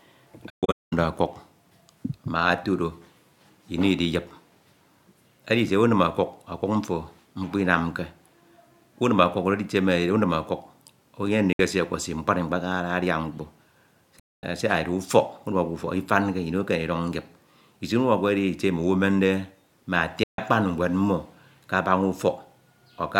owu eminde ọkuk mak otudo Ino Idip, editie unim ọkuk ọkuk mfo mkpo Inamke, unim ọkuk edi Itie emi edide uniun ọkuk, unyem ndikisi ọkuk esi mkpri mkpri akama ada adia mkpo sia edide ufọk Ifanke Ino ekeme ndiduk nyip. Itie unim okuk edi Itie emi mmo owu emende mme ati akpan ñwed mmo kabaña ufok,